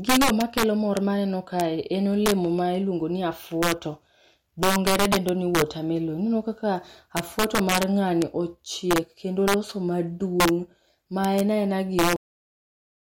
Gigo makelo mor maneno kae ien olemo miluongo ni afuoto. Ma dho ngere dendo ni water melon. Ineno kaka afuoto mar ng'amni ochiek kendo oloso maduong'. Ma en aena gioko